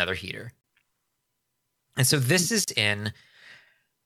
another heater. And so this is in